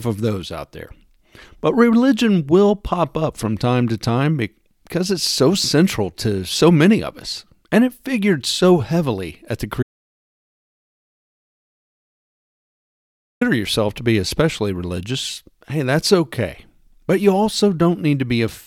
of those out there. But religion will pop up from time to time because it's so central to so many of us and it figured so heavily at the creation consider yourself to be especially religious, hey, that's okay. But you also don't need to be